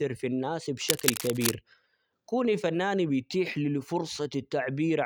في الناس بشكل كبير ،كوني فنان بيتيح لى فرصة التعبير